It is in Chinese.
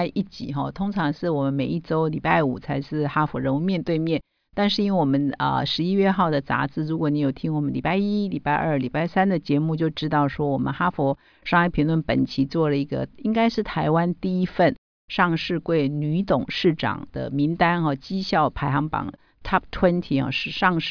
一集哈，通常是我们每一周礼拜五才是哈佛人物面对面。但是因为我们啊十一月号的杂志，如果你有听我们礼拜一、礼拜二、礼拜三的节目，就知道说我们哈佛商业评论本期做了一个，应该是台湾第一份上市柜女董事长的名单和绩效排行榜。Top twenty 啊，是上市